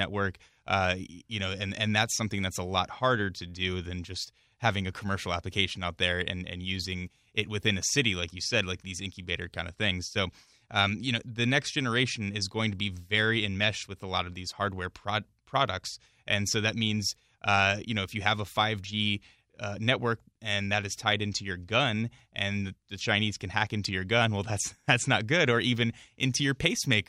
network. Uh, you know, and and that's something that's a lot harder to do than just having a commercial application out there and and using it within a city, like you said, like these incubator kind of things. So. Um, you know, the next generation is going to be very enmeshed with a lot of these hardware prod- products, and so that means uh, you know, if you have a 5G uh, network and that is tied into your gun and the chinese can hack into your gun well that's that's not good or even into your pacemaker